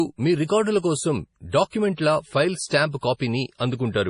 మీ రికార్డుల కోసం డాక్యుమెంట్ల ఫైల్ స్టాంప్డ్ కాపీని అందుకుంటారు.